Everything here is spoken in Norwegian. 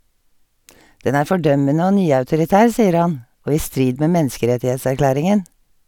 Den er fordømmende og nyautoritær, sier han, og i strid med menneskerettighetserklæringen.